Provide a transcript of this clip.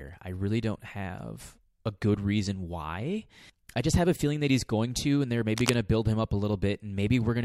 I really don't have a good reason why. I just have a feeling that he's going to, and they're maybe going to build him up a little bit, and maybe we're going